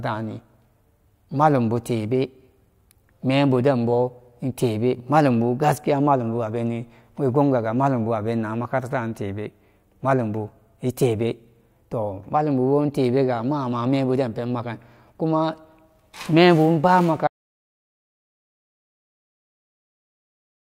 malumbu tebe mebu denbo inttebe malumba gaskiya malumbu aben gewongaga gaskiya malumbu abenna makarantaran tebe malumbu itebe toh malumbubo itebega mama membuden penmagan kuma mebuden mebu iba makarantariga